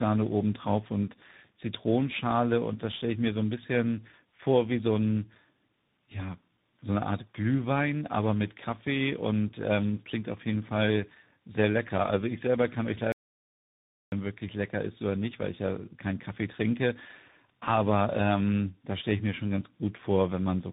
obendrauf und Zitronenschale und das stelle ich mir so ein bisschen vor wie so ein, ja, so eine Art Glühwein, aber mit Kaffee und ähm, klingt auf jeden Fall sehr lecker. Also ich selber kann euch leider dann wirklich lecker ist oder nicht, weil ich ja keinen Kaffee trinke. Aber ähm, da stelle ich mir schon ganz gut vor, wenn man so